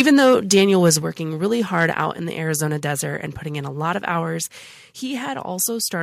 Even though Daniel was working really hard out in the Arizona desert and putting in a lot of hours, he had also started